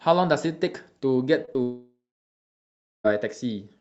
How Long Does IT Take to get to By Taxi